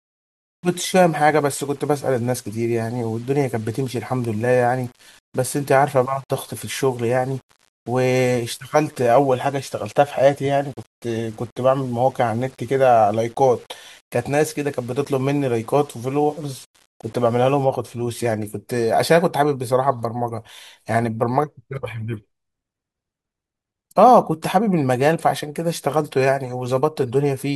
كنتش فاهم حاجة بس كنت بسأل الناس كتير يعني والدنيا كانت بتمشي الحمد لله يعني بس انت عارفة بقى الضغط في الشغل يعني واشتغلت أول حاجة اشتغلتها في حياتي يعني كنت كنت بعمل مواقع على النت كده لايكات كانت ناس كده كانت بتطلب مني لايكات وفولورز كنت بعملها لهم واخد فلوس يعني كنت عشان كنت حابب بصراحة البرمجة يعني البرمجة كنت بحبها اه كنت حابب المجال فعشان كده اشتغلته يعني وظبطت الدنيا فيه